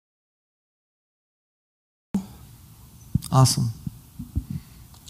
for Awesome.